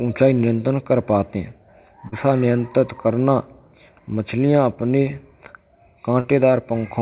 niyantran kr pati hay. Disha niyantranit krna: machli apne kaatedaar pankho